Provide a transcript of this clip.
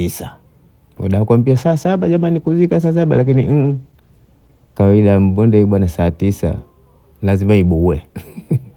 tisa wakwambia kuzika saa saba jamani lakini kawaida ya mbondei ni saa tisa lazima ibue